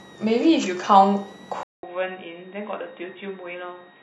maybe if you count Kovan in then got the Teochew mui lor